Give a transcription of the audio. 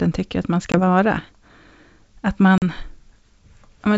tycker att man ska vara. Att man men